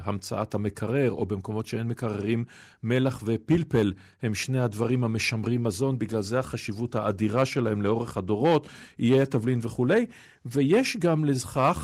המצאת המקרר, או במקומות שאין מקררים, מלח ופלפל הם שני הדברים המשמרים מזון, בגלל זה החשיבות האדירה שלהם לאורך הדורות, יהיה התבלין וכולי. ויש גם לכך